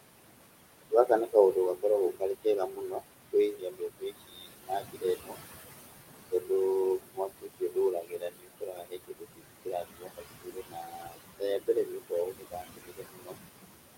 Gaka nĩ kaũndũ gakoragwo karĩ kega mũno, kũhĩhia mbembe ici na njĩra ĩno, tondũ mwaki ũcio ndũragĩra nĩũkoraga he kĩndũ kĩngĩ kĩrarugwo hau igũrũ na, rita rĩa mbere gwĩka ũũ nĩndakenire mũno,